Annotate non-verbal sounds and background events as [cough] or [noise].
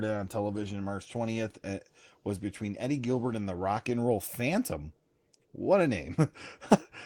on television March 20th. Uh, was between Eddie Gilbert and the Rock and Roll Phantom. What a name. [laughs]